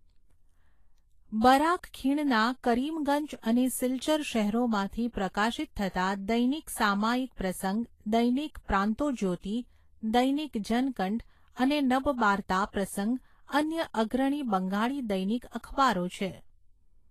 Barack ખીણના કરીમગંજ અને સિલ્ચર શહેરોમાંથી પ્રકાશિત થતાં દૈનિક સામયિક પ્રસંગ, દૈનિક પ્રાંતોજ્યોતિ, દૈનિક જનકંઠ અને નબબાર્તા પ્રસંગ અન્ય અગ્રણી બંગાળી દૈનિક અખબારો છે.